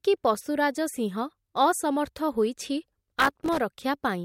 ପଶୁରାଜ ସିଂହ, ଅସମର୍ଥ ହୋଇଛି ଆତ୍ମରକ୍ଷା ପାଇଁ ।